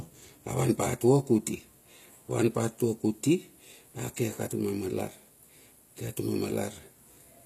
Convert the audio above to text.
avan pa tua kuti, avan pa tua kuti, a ke atuma malas, ke atuma malas.